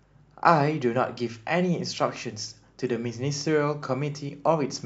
I do not give any instructions to the Ministerial Committee or its